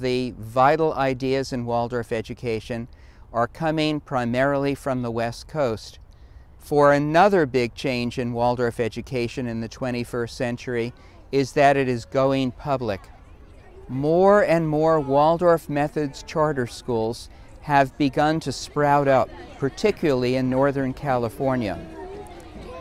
the vital ideas in Waldorf education are coming primarily from the West Coast. For another big change in Waldorf education in the 21st century is that it is going public. More and more Waldorf Methods charter schools have begun to sprout up, particularly in Northern California.